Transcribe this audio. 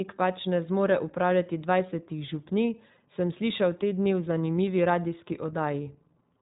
pač ne zmore upravljati dvajsetih župnij, sem slišal te dni v zanimivi radijski oddaji.